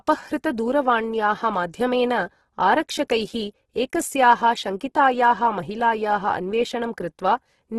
अपहृतदूरवाण्याः माध्यमेन आरक्षकैः एकस्याः शङ्कितायाः महिलायाः अन्वेषणं कृत्वा